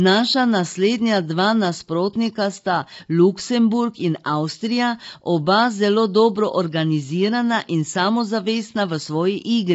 Naša naslednja dva nasprotnika sta Luksemburg in Avstrija, oba zelo dobro organizirana in samozavestna v svoji igri.